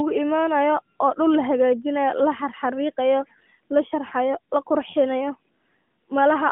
liskuguimaanayo oo dul lagajinaayo laxaxariiqayo lasharxayo laqurxinayo malaxa